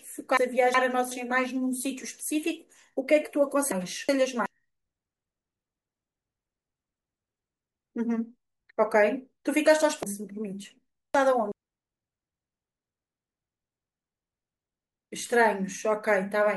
que focar a nossa viagem mais num sítio específico, o que é que tu aconselhas mais? Uhum. Ok. Tu ficaste hospedada onde, se me permites? Estranhos, ok, está bem.